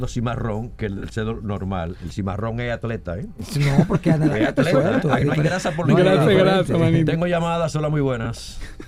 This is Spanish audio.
cimarrón que el del cerdo normal. El cimarrón es atleta, ¿eh? No, porque atleta. hay grasa por Tengo llamadas, hola, muy buenas.